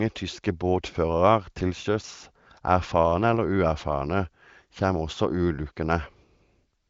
tyske båtførarar til sjøs, erfarne eller uerfarne, kjem også ulukkene.